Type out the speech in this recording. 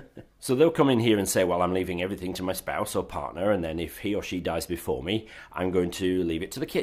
So they'll come in here and say, Well, I'm leaving everything to my spouse or partner, and then if he or she dies before me, I'm going to leave it to the